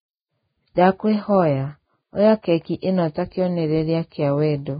Ndakũĩhoya, oya keki ĩno ta kĩonereria kĩa wendo.